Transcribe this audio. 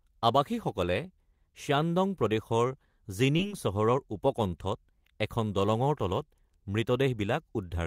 আৱাসীসকলে Shandong প্ৰদেশৰ Jining চহৰৰ উপকণ্ঠত এখন দলঙৰ তলত মৃতদেহবিলাক উদ্ধাৰ